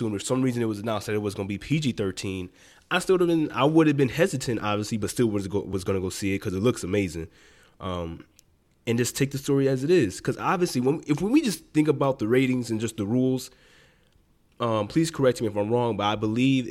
assumed for some reason it was announced that it was going to be PG thirteen. I still would have been I would have been hesitant, obviously, but still was go, was going to go see it because it looks amazing. Um, and just take the story as it is, because obviously, when if when we just think about the ratings and just the rules, um, please correct me if I'm wrong, but I believe